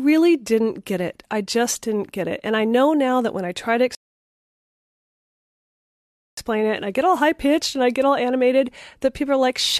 really didn't get it. I just didn't get it. And I know now that when I try to explain it and I get all high pitched and I get all animated, that people are like, Shut